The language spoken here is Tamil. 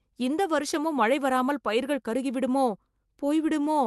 இந்த வருஷமும் மழை வராமல் பயிர்கள் கருகிவிடுமோ.. போய்விடுமோ!